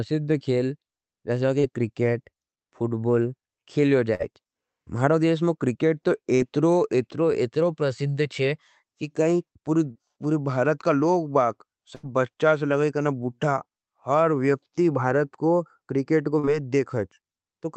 प्रसिद्ध खेल जासा के क्रिकेट, फूटबोल खेल हो जाएगे। मारा देश में क्रिकेट तो एतरो एतरो एतरो प्रसिद्ध हज। कि कहीं पूरी भारत का लोग बाग सब बच्चा से लगई केना बुठा हर व्यक्ति भारत को क्रिकेट को मेच देख जाएगे। तो